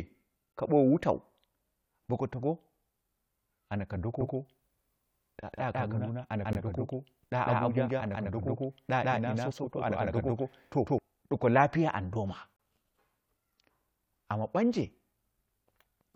ka ɓoowu wutau boko tako ana ka doko taa ɗa kaduna, ana ka doko ɗa abuja, ana ka doko ɗa ina, sokoto, ana ka doko to ɗuko lafiya an doma. Amma ɓanje